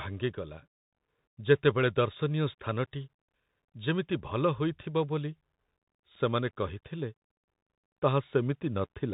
ଭାଙ୍ଗିଗଲା, ଯେତେବେଳେ ଦର୍ଶନୀୟ ସ୍ଥାନଟି ଯେମିତି ଭଲ ହୋଇଥିବ ବୋଲି ସେମାନେ କହିଥିଲେ ତାହା ସେମିତି ନଥିଲା।